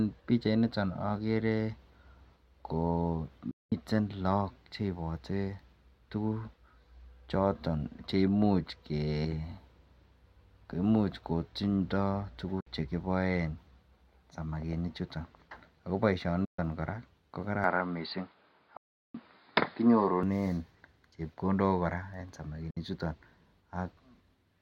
pichait nitoon ko ogeree komiten look cheibote tuguk choton cheimuch kotindoo tuguk choton chegiboeen samaginik chutoon ago boishoniton koraa kogararan mising kinyorunen chepkondook koraa en samaginik chuton, ak